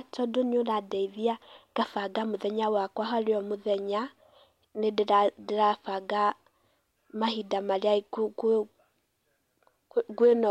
tondũ nĩũrandaithia ngabanga mũthenya wakwa harĩ omũthenya, nĩndĩrabanga mahinda marĩa ngwĩnogora